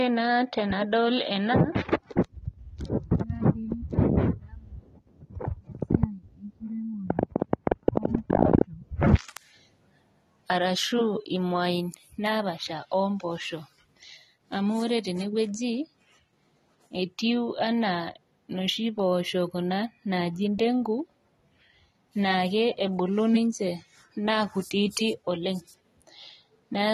naa tenadol ena, arashu imwain napaasha oompoosho, amu ore tene wueji, etiu kuna anaa nooshi poosho kuna naaji ndegu, naake ebulu ninche naa kuitik oleng', neaku